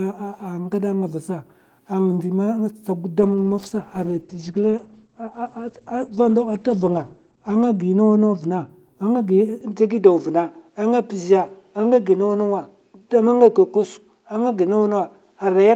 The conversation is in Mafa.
nga gada vasa. a ng ma ngndi ma nga ts'tsavul maf sa arai zhègil ata vanga a nga gi nawa nawa vna, a nga gin dè gidaw vna, a nga pzè, a nga gi nawa nawa, nga gi kosuk, a nga gi nawa nawa arai ya kamata